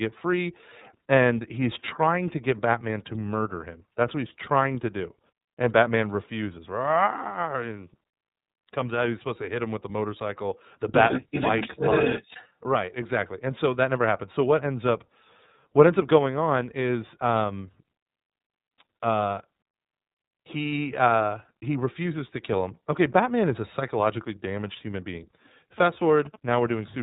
get free, and he's trying to get Batman to murder him. That's what he's trying to do, and Batman refuses. Rawr, and comes out. He's supposed to hit him with the motorcycle. The bat bike. Right, exactly. And so that never happens. So what ends up, what ends up going on is, um, uh, he uh, he refuses to kill him. Okay, Batman is a psychologically damaged human being. Fast forward, now we're doing